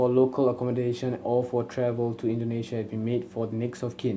for local accommodation or for travel to Indonesia have been made for the next of kin